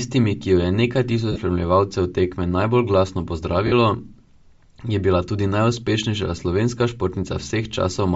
tistimi, ki jo je nekaj tisoč spremljevalcev tekme najbolj glasno pozdravilo, je bila tudi najuspešnejša slovenska športnica vseh časov